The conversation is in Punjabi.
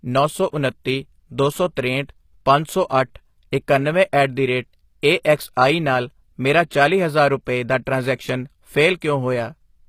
ਨੌਂ ਸੌ ਉੱਨਤੀ, ਦੋ ਸੌ ਤਰੇਹਠ, ਪੰਜ ਸੌ ਅੱਠ, ਇਕਨਵੇਂ at the rate A X I ਨਾਲ ਮੇਰਾ ਚਾਲ਼ੀ ਹਜ਼ਾਰ ਰੁਪਏ, ਦਾ ਟ੍ਰਾਂਜ਼ੈਕਸ਼ਨ ਫੇਲ ਕਿਉਂ ਹੋਇਆ